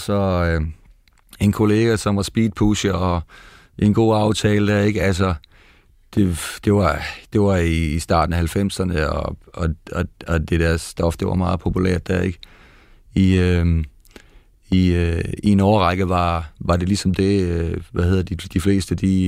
og øh, en kollega, som var speedpusher, og en god aftale der, ikke? Altså, det, det, var, det var i starten af 90'erne, og, og, og, og det der stof, det var meget populært der, ikke? I, øh, i, øh, i en årrække var, var det ligesom det, øh, hvad hedder de, de fleste, de,